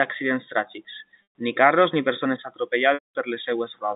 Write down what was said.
d’accidents tràgics, ni carros ni persones atropellades per les seves